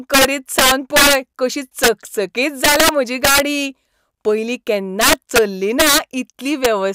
करीत सावन पळय कशी चकचकीत जाल्या म्हजी गाडी, पयलीं केन्नाच चल्लिना इतली वेवस्थीत